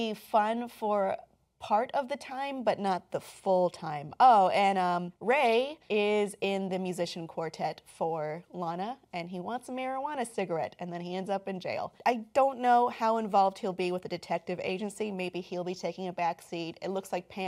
be fun for part of the time, but not the full time. Oh, and um, Ray is in the musician quartet for Lana, and he wants a marijuana cigarette, and then he ends up in jail. I don't know how involved he'll be with the detective agency. Maybe he'll be taking a back seat. It looks like Pam